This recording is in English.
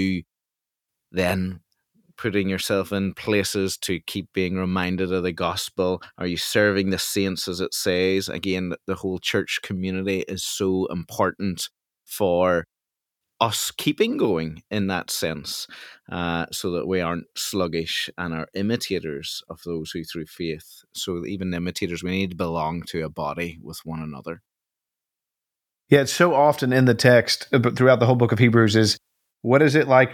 then putting yourself in places to keep being reminded of the gospel? Are you serving the saints as it says? Again, the whole church community is so important for us keeping going in that sense uh, so that we aren't sluggish and are imitators of those who through faith. So, even imitators, we need to belong to a body with one another. Yeah, it's so often in the text, uh, but throughout the whole book of Hebrews, is what is it like